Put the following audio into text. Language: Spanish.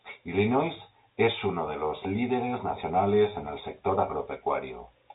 Illinois es uno de los líderes nacionales en el sector agropecuario.